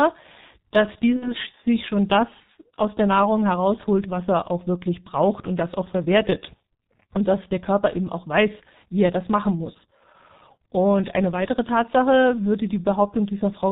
dass dieser sich schon das aus der Nahrung herausholt, was er auch wirklich braucht und das auch verwertet. Und dass der Körper eben auch weiß, wie er das machen muss. Und eine weitere Tatsache würde die Behauptung dieser Frau